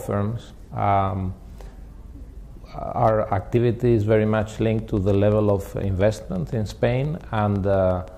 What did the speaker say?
firms, um, our activity is very much linked to the level of investment in Spain and uh,